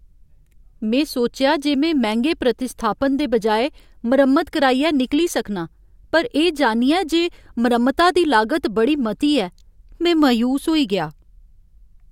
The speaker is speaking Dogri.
में सोचेआ जे में मैंह्गे प्रतिस्थापन दे बजाए मरम्मत कराइयै निकली सकनां, पर एह् जानियै जे मरम्मता दी लागत बड़ी मती ऐ, में मायूस होई गेआ।